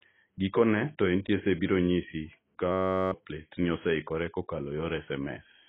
gikone to ntsa biro nyisi ka number plateni oseikore kokalo e yor sms.